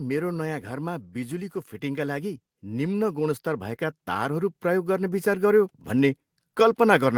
मेरो नयाँ घरमा बिजुलीको फिटिङका लागि निम्न गुणस्तर भएका तारहरू प्रयोग गर्ने विचार गऱ्यो भन्ने कल्पना गर्न